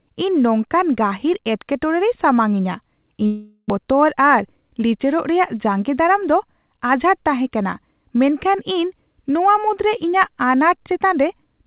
ᱤᱧ ᱱᱚᱝᱠᱟᱱ ᱜᱟᱹᱦᱤᱨ ᱮᱴᱠᱮᱴᱚᱲᱮ ᱨᱮᱭ ᱥᱟᱢᱟᱝ ᱤᱧᱟᱹ ! ᱵᱚᱛᱚᱨ ᱟᱨ ᱞᱤᱪᱟᱹᱲᱚᱜ ᱨᱮᱭᱟᱜ ᱡᱟᱸᱜᱮ ᱫᱟᱨᱟᱢ ᱫᱚ ᱟᱡᱷᱟᱸᱴ ᱛᱟᱦᱮᱸ ᱠᱟᱱᱟ, ᱢᱮᱱᱠᱷᱟᱱ ᱤᱧ ᱱᱚᱣᱟ ᱢᱩᱫᱽᱨᱮ ᱤᱧᱟᱹᱜ ᱟᱱᱟᱴ ᱪᱮᱛᱟᱱ ᱨᱮ